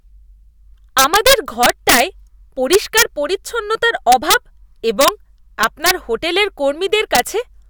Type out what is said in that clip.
আমাদের ঘরটায় পরিষ্কার পরিচ্ছন্নতার অভাব এবং আপনার হোটেলের কর্মীদের কাছে